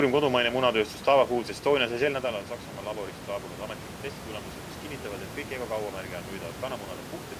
suurim kodumaine munatööstus DAVA Foods Estonia sai sel nädalal Saksamaa laborist saabunud ametlikud testitulemused, mis kinnitavad, et kõik Eggo-kaubamärgi all müüdavad kanamunad on puhtad